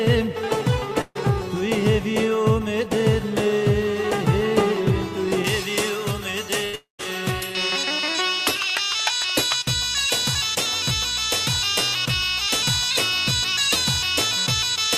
Duy hevi umedetmem